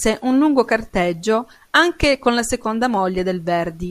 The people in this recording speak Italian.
un lungo carteggio anche con la seconda moglie del Verdi,